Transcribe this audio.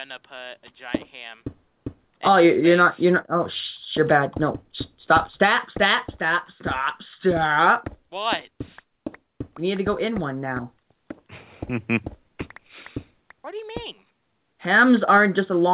gonna put a giant ham. Oh, you're, you're, not. You're not. Oh, shh, you're bad. No, stop, stop, stop, stop, stop, stop. What? We need to go in one now. what do you mean? Hems aren't just a long